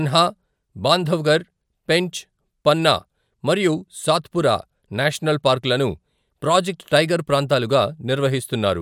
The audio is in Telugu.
కన్హా, బాంధవ్ఘర్, పెంచ్, పన్నా మరియు సాత్పురా నేషనల్ పార్కులను ప్రాజెక్ట్ టైగర్ ప్రాంతాలుగా నిర్వహిస్తున్నారు.